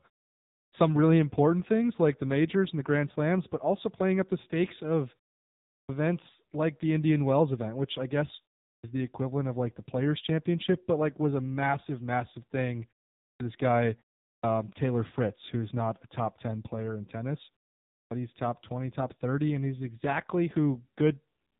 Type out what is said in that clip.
some really important things like the majors and the grand slams, but also playing up the stakes of events like the Indian Wells event, which I guess is the equivalent of like the Players Championship, but like was a massive, massive thing for this guy um, Taylor Fritz, who's not a top ten player in tennis, but he's top twenty, top thirty, and he's exactly who good